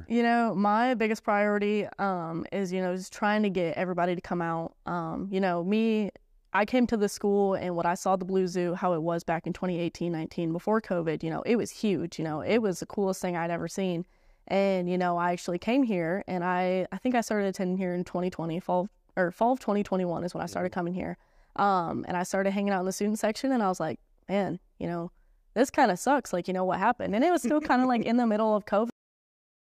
You know, my biggest priority um, is you know just trying to get everybody to come out. Um, you know, me I came to the school and what I saw the Blue Zoo, how it was back in 2018, 19, before COVID, you know, it was huge. You know, it was the coolest thing I'd ever seen. And, you know, I actually came here and I, I think I started attending here in 2020, fall or fall of 2021 is when I started coming here. Um, and I started hanging out in the student section and I was like, man, you know, this kind of sucks. Like, you know, what happened? And it was still kind of like in the middle of COVID